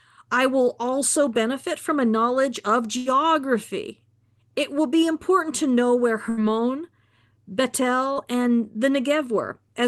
I will also benefit from a knowledge of geography. It will be important to know where Hebron, Bethel, and the Negev were, as